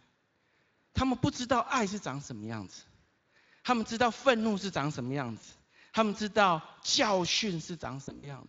他们不知道爱是长什么样子。他们知道愤怒是长什么样子，他们知道教训是长什么样